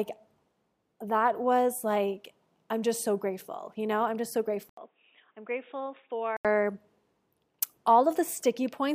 that was like I'm just so grateful, you know? I'm just so grateful. I'm grateful for all of the sticky points